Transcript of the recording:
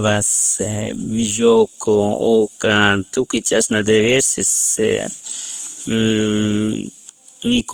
habas, melloco, oca tukuy chashna